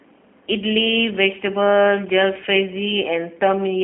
Idili Vegetable Jalfrezi and Tom